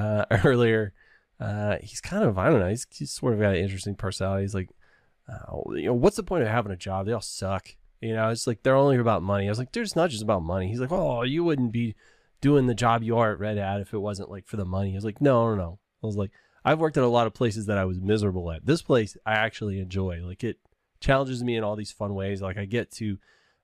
uh, earlier, uh, he's kind of I don't know. He's, he's sort of got an interesting personality. He's like, oh, you know, what's the point of having a job? They all suck. You know, it's like they're only about money. I was like, dude, it's not just about money. He's like, oh, you wouldn't be doing the job you are at Red Hat if it wasn't like for the money. I was like, no, no, no. I was like, I've worked at a lot of places that I was miserable at. This place I actually enjoy. Like it challenges me in all these fun ways. Like I get to